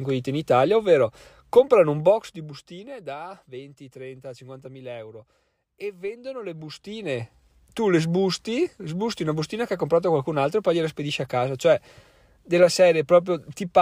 It in Italia, ovvero comprano un box di bustine da 20, 30, 50 mila euro e vendono le bustine tu le sbusti, sbusti una bustina che ha comprato qualcun altro e poi gliela spedisci a casa, cioè della serie proprio ti